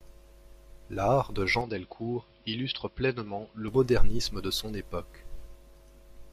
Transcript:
L'art de Jean Del Cour illustre pleinement le modernisme de son époque.